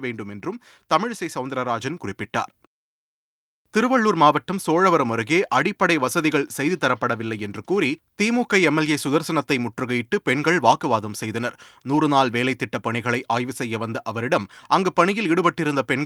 வேண்டும் என்றும் தமிழிசை சவுந்தரராஜன் குறிப்பிட்டார் திருவள்ளூர் மாவட்டம் சோழவரம் அருகே அடிப்படை வசதிகள் செய்து தரப்படவில்லை என்று கூறி திமுக எம்எல்ஏ சுதர்சனத்தை முற்றுகையிட்டு பெண்கள் வாக்குவாதம் செய்தனர் நூறு நாள் வேலைத்திட்டப் பணிகளை ஆய்வு செய்ய வந்த அவரிடம் அங்கு பணியில் ஈடுபட்டிருந்த பெண்கள்